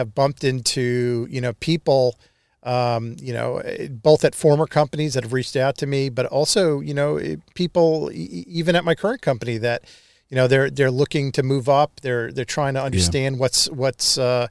have bumped into you know people, um, you know, eh, both at former companies that have reached out to me, but also you know eh, people e- even at my current company that you know they're they're looking to move up. They're they're trying to understand yeah. what's what's uh,